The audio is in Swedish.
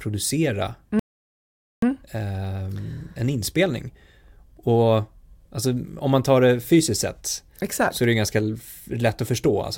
reproducera mm. eh, en inspelning. Och alltså, om man tar det fysiskt sett Exakt. så är det ganska lätt att förstå. Alltså